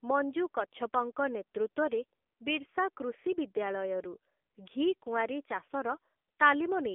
ମଞ୍ଜୁ କଚ୍ଛପଙ୍କ ନେତୃତ୍ୱରେ ବିର୍ସା କୃଷି ବିଦ୍ୟାଳୟରୁ ଘିକୁଆଁରୀ ଚାଷର ତାଲିମ